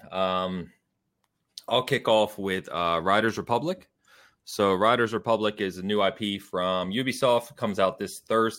um, I'll kick off with uh, Riders Republic. So, Riders Republic is a new IP from Ubisoft. comes out this Thursday